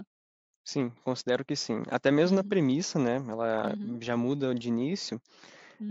Sim, considero que sim. Até mesmo uhum. na premissa, né? Ela uhum. já muda de início, é uhum.